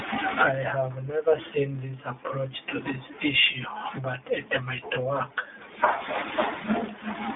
I have never seen this approach to this issue, but it might work.